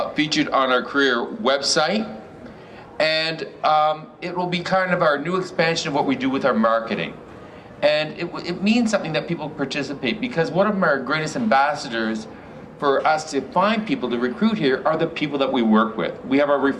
uh featured on our career website. And um, it will be kind of our new expansion of what we do with our marketing. And it, it means something that people participate because one of our greatest ambassadors for us to find people to recruit here are the people that we work with. We have our